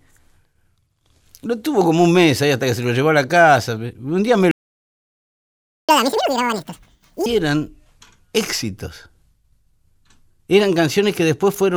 lo tuvo como un mes ahí hasta que se lo llevó a la casa. Un día me lo da, me dice, mira lo que grababan estos. Y eran éxitos. Eran canciones que después fueron